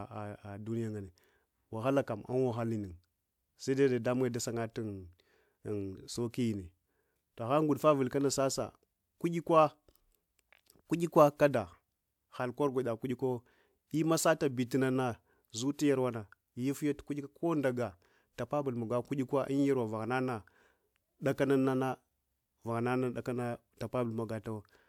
wahakkam unwahala yungh sede dadamun dasungat tun saukiyin aha ngudvavule kana sasa kuikwa kada harkoɗ kwaɗa ku’ikwawo immasala betununana zul tuyar wanna yuftu ku’ikwa ko daga tababul magaku’ikwa unyarwa vanana kuɗ akana vanana kuɗakana tababul magarawa